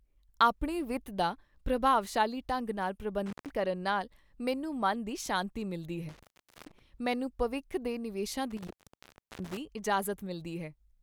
ਆਪਣੇ ਵਿੱਤ ਦਾ ਪ੍ਰਭਾਵਸ਼ਾਲੀ ਢੰਗ ਨਾਲ ਪ੍ਰਬੰਧਨ ਕਰਨ ਨਾਲ ਮੈਨੂੰ ਮਨ ਦੀ ਸ਼ਾਂਤੀ ਮਿਲਦੀ ਮੈਨੂੰ ਭਵਿੱਖ ਦੇ ਨਿਵੇਸ਼ਾਂ ਦੀ ਦੀ ਇਜਾਜ਼ਤ ਮਿਲਦੀ ਹੈ।